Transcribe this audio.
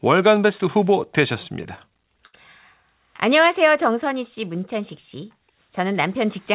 월간 베스트 후보 되셨습니다. 안녕하세요. 정선희 씨, 문천식 씨. 저는 남편 직장